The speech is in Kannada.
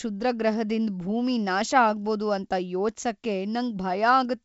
ಕ್ಷುದ್ರಗ್ರಹದಿಂದ್ ಭೂಮಿ ನಾಶ ಅಗ್ಬೋದು ಅಂತ ಯೊಚ್ಸಕೆ ನಂಗ್ ಭಯ ಆಗುತ್ತೆ.